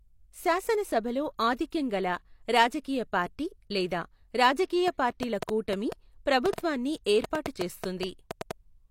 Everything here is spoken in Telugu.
శాసనసభలో ఆధిక్యం గల రాజకీయ పార్టీ లేదా రాజకీయ పార్టీల కూటమి ప్రభుత్వాన్ని ఏర్పాటు చేస్తుంది.